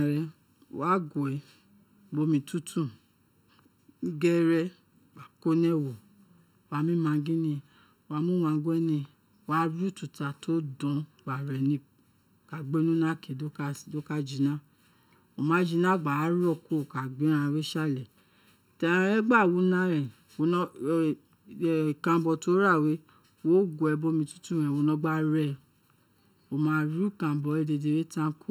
rẹ wa guẹ biri omi tuutan geṟe gba ko ni ewo gba maggi gba mu uwangue ni, wo ware ututu fo don ni gba re ni woka gbe ni una di oka jina oma jina gba ro kuro woka gbe eran si ale iti ẹran we ̄ gba wi una re̱n wo no ikanranbo ti wo ra wee wo gue biri omi tuntun re wo no gba rē ē wo ma re ikanranbo we de̱de kon